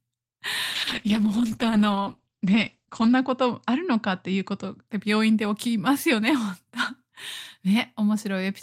いや、もう本当あの、ね、こんなことあるのかっていうことで病院で起きますよね、本当ね、面白いエピ